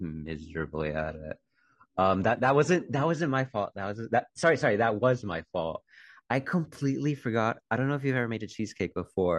miserably at it. Um, that that wasn't that wasn't my fault. That was that. Sorry, sorry. That was my fault. I completely forgot. I don't know if you've ever made a cheesecake before.